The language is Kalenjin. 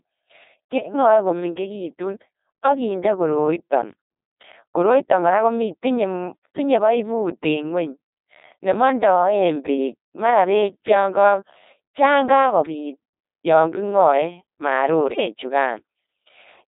kengoe komengekitun ak kinde koroiton, koroiton koraa kotinye poiput en ngweny chemondoen beek maran beek chon kakobit yon kingoe marurechukan